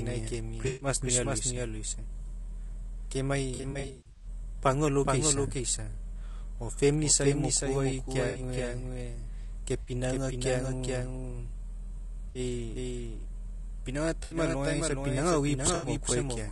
inae kemia christmas new year aloiai kemai pagua alo kaisa o famili isai mokuai keague keinauga keagu ei pinauga time alogai aga isa pinauga aui puo isa mokuai keague,